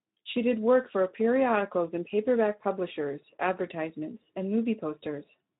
She did work for periodicals and paperback publishers, advertisements, and movie posters.